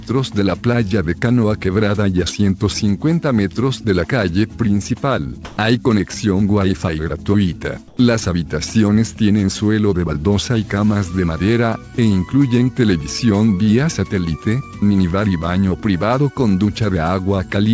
metros de la playa de Canoa Quebrada y a 150 metros de la calle principal. Hay conexión Wi-Fi gratuita. Las habitaciones tienen suelo de baldosa y camas de madera, e incluyen televisión vía satélite, minibar y baño privado con ducha de agua